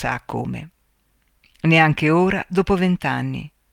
sa come. Neanche ora, dopo vent'anni.